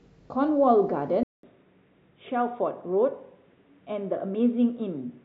Cornwall Gardens Shelford Road and The Amazing Inn